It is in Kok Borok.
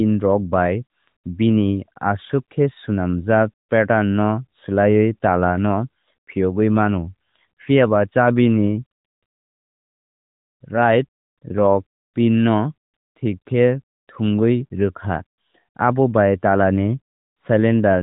pin rok bai bini aswk khe swnamjak pattarn no swlaiwi tala no phiyogwi mano. Phiyaba chabi ni ridge rok pin no thik khe thwngwi rwkha abo bai tala ni cylinder